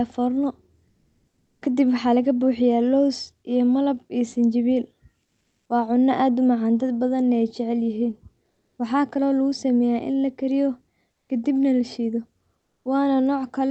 furno, kadib waxa lagaboxiyah loos iyo malab iyo sinjibli, waxuna add u macan dad bathan Aya jaceelyahin, waxakali oo lagu sameyah ini lagariyoh kadibnah lasheethoh Wana nockali